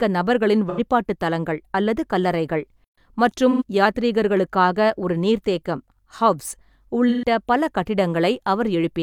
நபர்களின் வழிபாட்டுத் தலங்கள் அல்லது கல்லறைகள் மற்றும் யாத்ரீகர்களுக்காக ஒரு நீர்த்தேக்கம் ஹவ்ஸ் உள்ளிட்ட பல கட்டிடங்களை அவர்